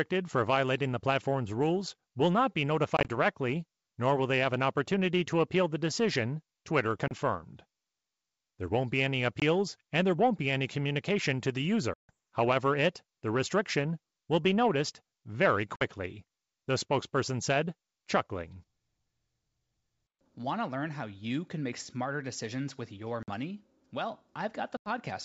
restricted for violating the platform's rules will not be notified directly, nor will they have an opportunity to appeal the decision, Twitter confirmed. There won't be any appeals, and there won't be any communication to the user. However, it, the restriction, will be noticed very quickly, the spokesperson said, chuckling. Want to learn how you can make smarter decisions with your money? Well, I've got the podcast